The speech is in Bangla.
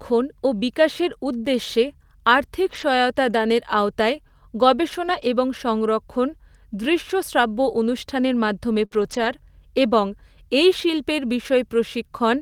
ও বিকাশের উদ্দেশ্যে, আর্থিক সহায়তা দানের আওতায়, গবেষণা এবং সংরক্ষণ, দৃশ্য শ্রাব্য অনুষ্ঠানের মাধ্যমে প্রচার, এবং এই শিল্পের বিষয়ে প্রশিক্ষণ,